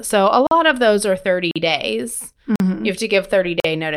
So a lot of those are 30 days. Mm-hmm. You have to give 30 day notice